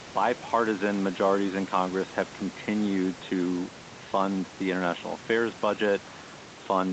bipartisan majorities in Congress have continued to fund the international affairs budget, fund